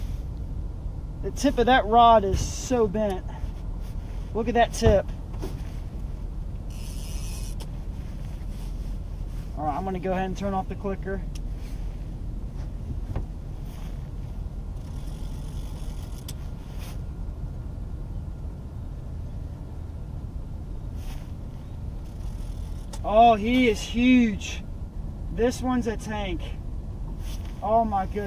The tip of that rod is so bent. Look at that tip. All right, I'm gonna go ahead and turn off the clicker. Oh, he is huge. This one's a tank. Oh my